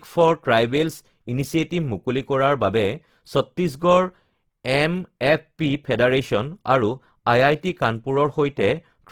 for tribals initiative মুকলি কৰাৰ বাবে চট্টিশগড় এমএফপি ফেডাৰেচন আৰু আইআইটি, কানপুৰৰ সৈতে